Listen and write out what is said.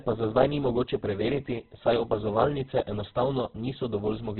pa za zdaj ni mogoče preveriti, saj opazovalnice enostavno niso dovolj